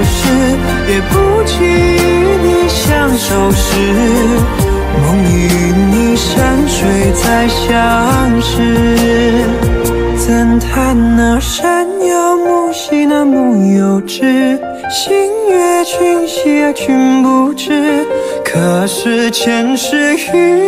诗，也不及与你相守时。再相识，怎叹那山有木兮那木有枝，心悦君兮啊君不知。可是前世与